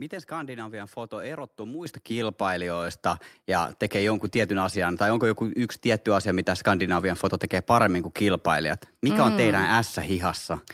miten Skandinavian foto erottuu muista kilpailijoista ja tekee jonkun tietyn asian, tai onko joku yksi tietty asia, mitä Skandinavian foto tekee paremmin kuin kilpailijat? Mikä on mm. teidän S-hihassa?